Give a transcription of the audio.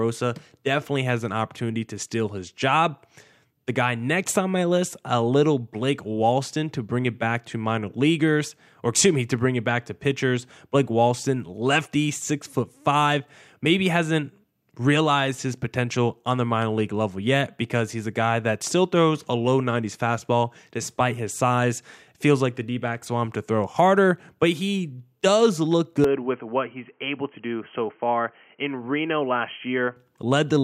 Barrosa definitely has an opportunity to steal his job. The guy next on my list, a little Blake Walston to bring it back to minor leaguers, or excuse me, to bring it back to pitchers. Blake Walston, lefty, six foot five, maybe hasn't realized his potential on the minor league level yet because he's a guy that still throws a low 90s fastball despite his size. Feels like the D backs want him to throw harder, but he does look good with what he's able to do so far. In Reno last year, led the